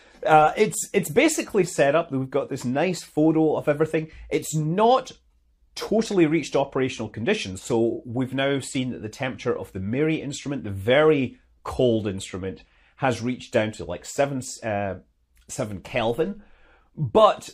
Uh, it's it's basically set up that we've got this nice photo of everything. It's not totally reached operational conditions. So we've now seen that the temperature of the MIRI instrument, the very cold instrument, has reached down to like 7, uh, 7 Kelvin. But